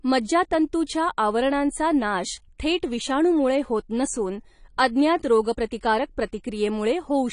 मज्जातंतुच्या आवरणांचा नाश थेट विषाणूमुळे होत नसून अज्ञात रोगप्रतिकारक प्रतिक्रियेमुळे होऊ